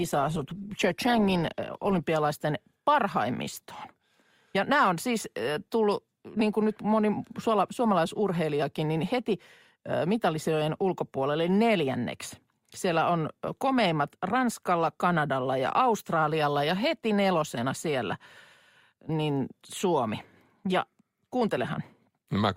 kisaasut Changin olympialaisten parhaimmistoon. Ja nämä on siis tullut, niin kuin nyt moni suomalaisurheilijakin, niin heti mitallisijojen ulkopuolelle neljänneksi. Siellä on komeimmat Ranskalla, Kanadalla ja Australialla ja heti nelosena siellä, niin Suomi. Ja kuuntelehan. No mä